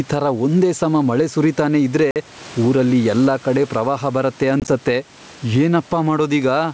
ಥರ ಒಂದೇ ಸಮ ಮಳೆ ಸುರೀತಾನೇ ಇದ್ರೆ ಊರಲ್ಲಿ ಎಲ್ಲಾ ಕಡೆ ಪ್ರವಾಹ ಬರತ್ತೆ ಅನ್ಸತ್ತೆ.. ಏನಪ್ಪಾ ಮಾಡೋದೀಗ!